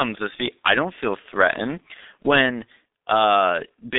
comes to speak, I don't feel threatened. When uh, Beto